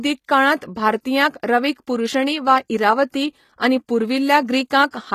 काळांत भारतीयांक रवीक पुरुषणी वा इरावती आनी पुर्विल्ल्या ग्रीकांक